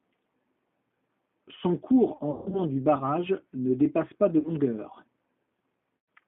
Son cours en amont du barrage ne dépasse pas de longueur.